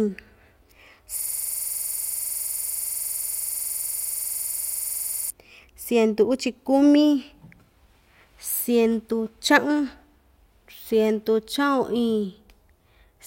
iin, siendu uchi kumi, siendu cha'un, siendu cha'un, iin,